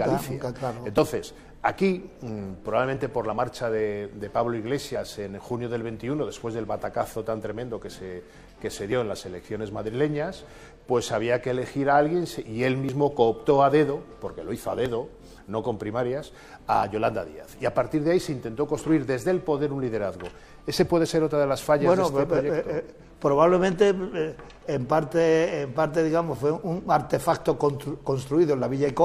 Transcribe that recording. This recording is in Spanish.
Galicia. Entonces, aquí, mm, probablemente por la marcha de, Pablo Iglesias en junio del 21, después del batacazo tan tremendo que se, que se dio en las elecciones madrileñas, pues había que elegir a alguien y él mismo cooptó a dedo, porque lo hizo a dedo, no con primarias, a Yolanda Díaz. Y a partir de ahí se intentó construir desde el poder un liderazgo. Ese puede ser otra de las fallas de este eh, eh, proyecto. Eh, probablemente, en parte, en parte, digamos, fue un artefacto construido en la Villa y